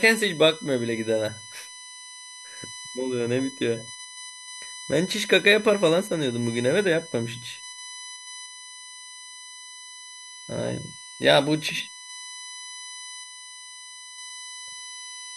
erkense hiç bakmıyor bile gidene. Ne oluyor ne bitiyor. Ben çiş kaka yapar falan sanıyordum bugün eve de yapmamış hiç. Aynen. Ya bu çiş...